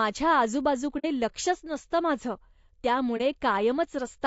माझ्या आजुबाजूकडे लक्षच नसतं माझं त्यामुळे कायमच रस्ता